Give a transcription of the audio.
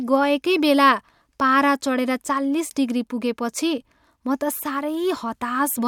गएकै बेला पारा चढेर चालिस डिग्री पुगेपछि म त साह्रै हताश